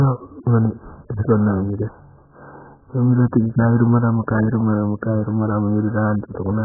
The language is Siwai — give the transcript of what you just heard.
ngoni ehkongno imire imiro tiki kairu mararmo kairu maramo kairu maramo ongyori rato toku nah